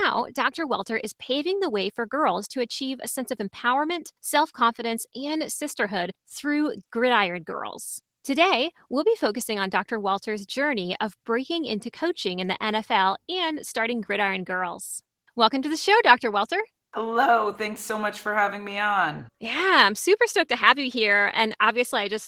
Now, Dr. Welter is paving the way for girls to achieve a sense of empowerment, self confidence, and sisterhood through Gridiron Girls. Today, we'll be focusing on Dr. Welter's journey of breaking into coaching in the NFL and starting Gridiron Girls. Welcome to the show, Dr. Welter. Hello, thanks so much for having me on. Yeah, I'm super stoked to have you here and obviously I just